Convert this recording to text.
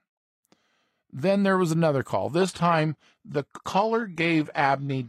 Then there was another call. This time, the caller gave Obney